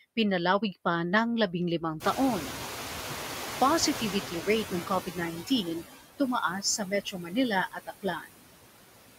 pinalawig pa ng 15 taon. Positivity rate ng COVID-19 tumaas sa Metro Manila at Aklan.